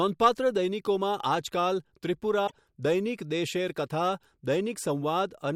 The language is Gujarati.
નોંધપાત્ર દૈનિકોમાં આજકાલ ત્રિપુરા, દૈનિક દેશેર કથા, દૈનિક સંવાદ